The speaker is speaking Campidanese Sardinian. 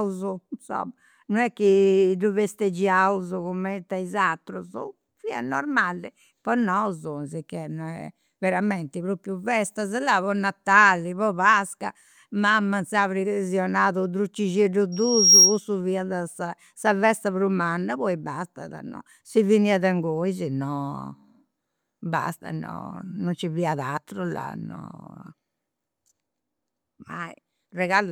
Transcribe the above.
insoma, non est chi ddu festeggiaus cumenti a is aterus, fiat normali po nosu, sicchè, non est veramente propriu festas. Po natali po pasca, mama inzandus si 'onat u' drucixeddu o dus, cussu fiat sa sa festa prus manna, poi bastada, no, si finiat inguni, si no, basta, non nci fiat aturu, là, no. Arregallus